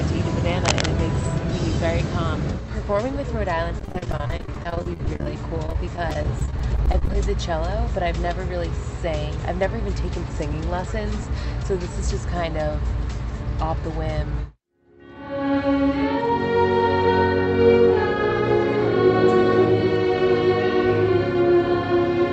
to eat a banana, and it makes me very calm. Performing with Rhode Island Philharmonic, that will be really cool because I played the cello, but I've never really sang. I've never even taken singing lessons, so this is just kind of off the whim.